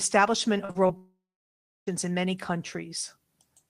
establishment of robusta in many countries.